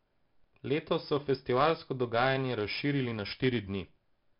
Letos so festivalsko dogajanje razširili na štiri dni.